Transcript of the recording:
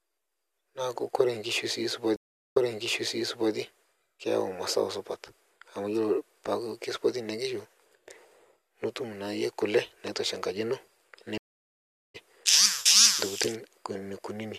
naaku kore nkishu sii supati keyeu masau supat amu iyelo tanaa keisupati nenia nkishu nitum naayie kule naitosha nkaji ino nimir ntokitin kunikunini